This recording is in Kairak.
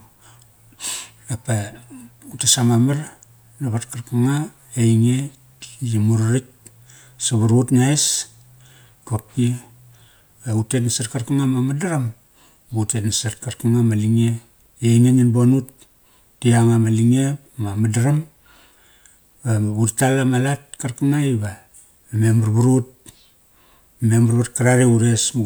Dapa utes ama mar, navat karkanga i ainge gi muraritk savar ut ngia es qopki. Eutet nasat karkanga ma madaram, ba utet nasat karkanga ma lange. I ainge ngin bon ut ti yanga ma lange, ba ma madaram. Ba uri tal ama lat karkanga i va memar varut ba memar vat karare ures